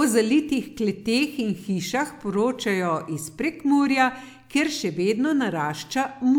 zalitih kleteh in hišah poročajo iz Prekmurja, kjer še vedno narašča